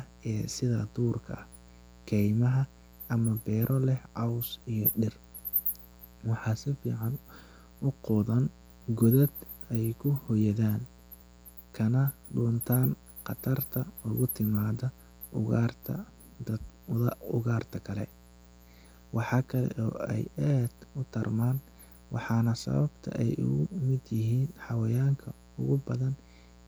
sida duurka, kaymaha, ama beero leh caws iyo dhir. Waxay si fiican u qodaan godad ay ku hoydaan, kana dhuuntaan khatarta uga timaadda ugaadhta kale. Waxa kale oo ay aad u tarmaan, waana sababta ay uga mid yihiin xayawaanka ugu badan